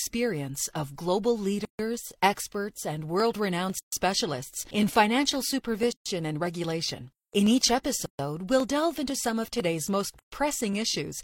experience of global leaders, experts, and world renowned specialists in financial supervision and regulation. In each episode, we'll delve into some of today's most pressing issues